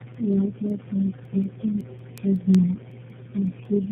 Warbow gave Arkon his map as he had